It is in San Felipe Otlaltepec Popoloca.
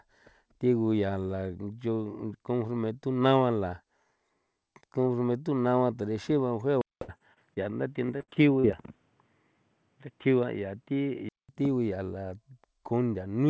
thi guyala ncho conforme tunagua la conforme tunagua tarexiba gujue bala yaa ndathe nda tjigu ya ndathi ya ba ya thi ya thi guyala kontha